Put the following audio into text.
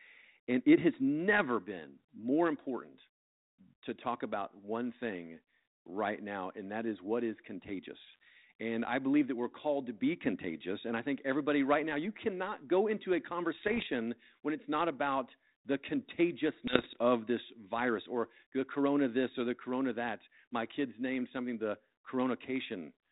and it has never been more important to talk about one thing right now, and that is what is contagious. And I believe that we're called to be contagious. And I think everybody right now, you cannot go into a conversation when it's not about the contagiousness of this virus or the corona this or the corona that. My kids named something the coronacation